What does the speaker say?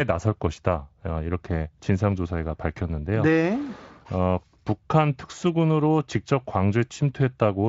나설 것이다. 어, 이렇게 진상조사회가 밝혔는데요. 네. 어, 북한 특수군으로 직접 광주에 침투했다고